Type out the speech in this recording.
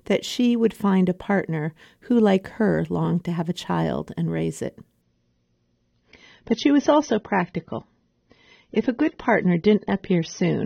that she would find a partner who, like her, longed to have a child and raise it. But she was also practical. If a good partner didn't appear soon,